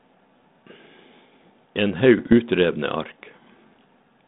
En haug utrevne ark.